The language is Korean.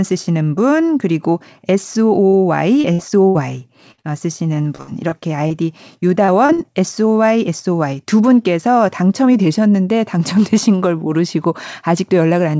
쓰시는 분, 그리고 SOY, SOY. 아, 쓰시는 분 이렇게 아이디 유다원 SOY SOY 두 분께서 당첨이 되셨는데 당첨되신 걸 모르시고 아직도 연락을 안